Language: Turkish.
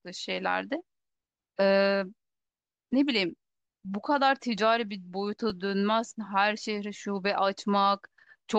şeylerde ne bileyim bu kadar ticari bir boyuta dönmez. Her şehre şube açmak,